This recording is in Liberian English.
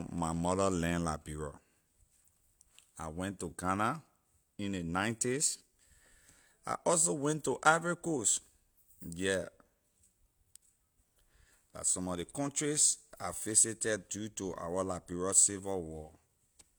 my motherland liberia I went to ghana in ley ninety’s I also went to ivory coast yeah la some of ley countries I visited due to our liberia civil war.